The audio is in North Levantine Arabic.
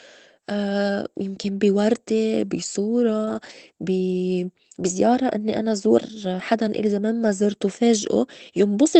يمكن بي وردة، بي صورة، بي- بي زيارة إنّي أنا زور حدَاً إلي زمان ما زرتو فاجئو بينبسط